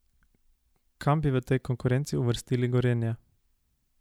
Kam bi v tej konkurenci uvrstili Gorenje?